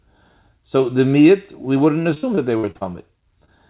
So the miyat, we wouldn't assume that they were tummy.